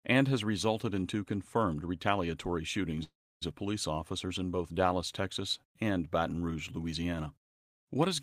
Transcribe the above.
and has resulted in two confirmed retaliatory shootings of police officers in both Dallas, Texas and Baton Rouge, Louisiana. What is